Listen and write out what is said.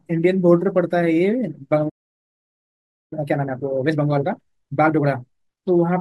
Indian border पड़ता है ये बंग, क्या नाम है आपको वेस्ट बंगाल का बागडोगरा तो वहां